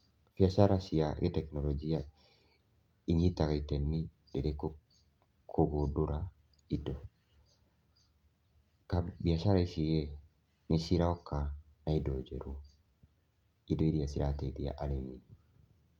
Biacara cia gĩ- tekinoronjia inyitaga itemi rĩrĩkũ kũgundũra indo? Biacara icirĩ nĩciroka na indo njega, indo irĩa cirateithia arĩmi